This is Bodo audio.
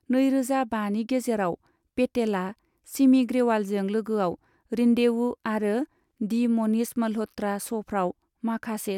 नैरोजा बानि गेजेराव, पेटेला सिमी ग्रेवालजों लोगोआव रेन्डेवू आरो दि मनीष म'ल्ह'त्रा श'फ्राव माखासे